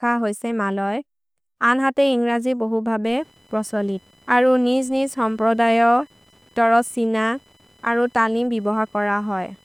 होइसे मलोय् अन्हते इन्ग्रजि बहुत् भबे प्रसोलिद्। अरु निज्-निज् हम्प्रदयो, तर सिन, अरु तलिम् बिबोह कोर होइ।